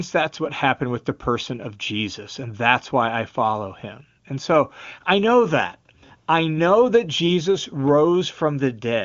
that's what happened with the person of Jesus, and that's why I follow him. And so I know that. I know that Jesus rose from the dead.